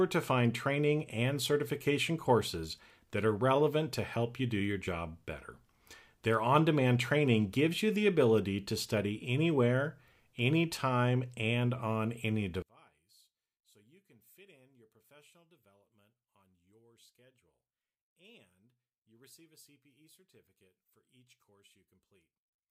to find training and certification courses that are relevant to help you do your job better. Their on demand training gives you the ability to study anywhere, anytime, and on any device so you can fit in your professional development on your schedule. And you receive a CPE certificate for each course you complete.